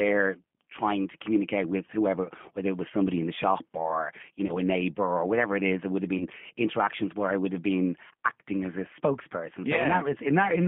they're trying to communicate with whoever, whether it was somebody in the shop or, you know, a neighbor or whatever it is, it would have been interactions where I would have been acting as a spokesperson. So yeah. in that in that in